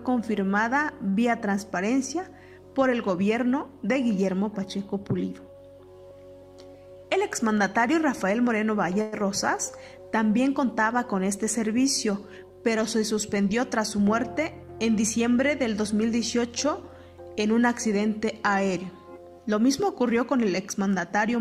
confirmada vía transparencia por el gobierno de Guillermo Pacheco Pulido. El exmandatario Rafael Moreno Valle Rosas también contaba con este servicio, pero se suspendió tras su muerte en diciembre del 2018 en un accidente aéreo. Lo mismo ocurrió con el exmandatario